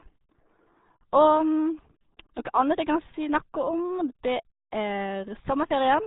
Og noe annet jeg kan si nakke om, det er sommerferien.